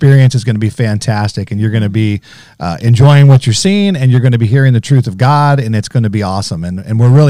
experience is going to be fantastic, and you're going to be uh, enjoying what you're seeing, and you're going to be hearing the truth of God, and it's going to be awesome. And and we're really